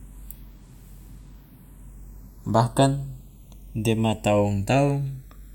bahkan dema taong taong